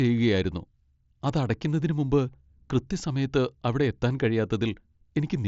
ചെയ്യുകയായിരുന്നു, അത് അടയ്ക്കുന്നതിന് മുമ്പ് കൃത്യസമയത്ത് അവിടെ എത്താൻ കഴിയാത്തതിൽ എനിക്ക്